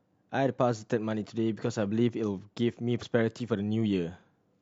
I deposited money today because I believe it will give me prosperity for the New Year